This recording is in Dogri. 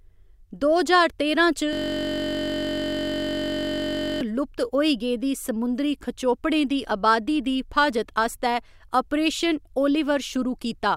दो ज्हार तेरां च लुप्त होई गेदी समुंदरी खचोपड़ें दी अबादी दी फ्हाजत आस्तै आपरेशन ओलिवर शुरू कीता।